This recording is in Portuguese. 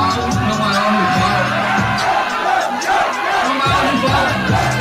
meu maior rival.